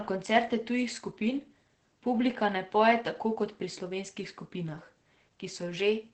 koncerte tujih skupin, publika ne poje tako kot pri slovenskih skupinah, ki so že